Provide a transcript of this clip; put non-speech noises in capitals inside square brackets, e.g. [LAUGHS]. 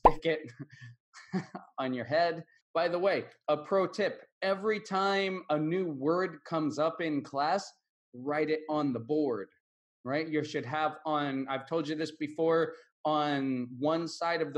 stick it [LAUGHS] on your head. By the way, a pro tip every time a new word comes up in class, write it on the board, right? You should have on, I've told you this before, on one side of the